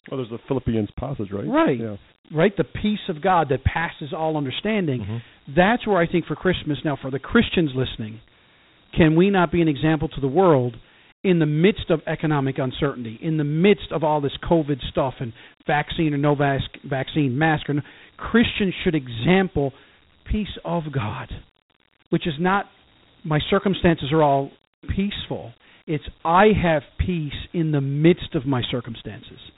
Well, there's the Philippians passage, right? Right. Yeah right? The peace of God that passes all understanding. Mm-hmm. That's where I think for Christmas, now for the Christians listening, can we not be an example to the world in the midst of economic uncertainty, in the midst of all this COVID stuff and vaccine or no vac- vaccine, mask or no, Christians should example peace of God, which is not my circumstances are all peaceful. It's I have peace in the midst of my circumstances.